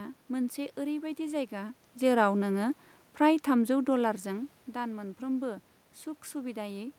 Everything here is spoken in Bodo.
मोनसे ओरैबायदि जायगा जेराव नोङो फ्राय थामजौ डलारजों दान मोनफ्रोमबो सुख सुबिदायै